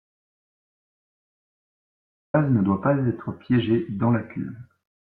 gaz ne doit pas être piégé dans la cuve.